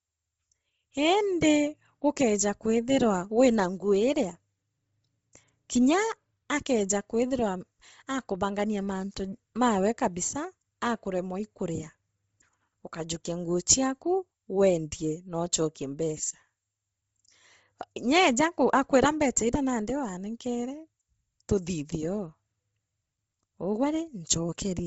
iindi gukeeja kwithira wina nguu iria kinya akeeja kwithirwa aakubangania mantu mawe kabisa akanemwa ii kuria uukajukia nguo chiaku weendie noochokie mbecha. Nyeeja akwe akwira mbecha iria nandi waanenkere tuuthithie oo uugwe rii nchoketia